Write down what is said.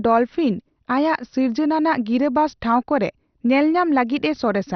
dolphin ᱟᱭᱟᱜ ᱥᱤᱨᱡᱚᱱᱟᱱᱟᱜ ᱜᱤᱨᱟᱹᱵᱟᱥ ᱴᱷᱟᱣ ᱠᱚᱨᱮ ᱧᱮᱞᱧᱟᱢ ᱞᱟᱹᱜᱤᱫ ᱮ ᱥᱚᱨᱮᱥᱟ